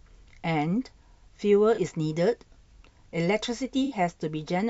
and fuel is needed electricity has to be